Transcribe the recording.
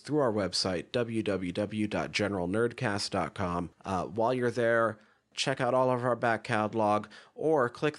through our website, www.generalnerdcast.com. Uh, while you're there, check out all of our back catalog or click